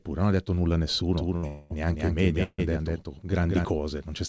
eppure non ha detto nulla a nessuno e neanche i media hanno detto grandi cose, non c'è